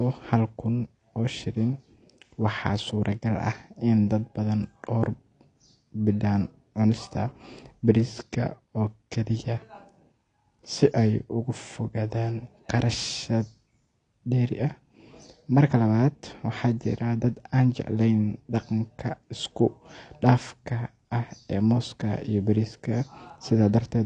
hal kun oo shilin, waxaa suuragal ah in dad badan door bidaan cunista bariiska oo kaliya si ay uga fogaadaan kharashaad dheeri ah. Marka labaad, waxaa jira dad aan jeclayn dhadhanka isku dhafka ah ee mooska iyo bariiska, sidaas darteed